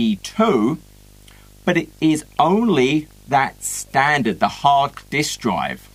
V2, but it is only that standard, the hard disk drive.